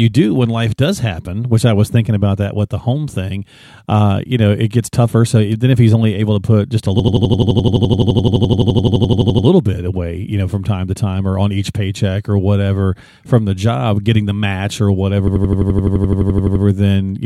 you do, when life does happen, which I was thinking about that with the home thing, uh, you know, it gets tougher. So then if he's only able to put just a little bit away, you know, from time to time or on each paycheck or whatever from the job, getting the match or whatever, then you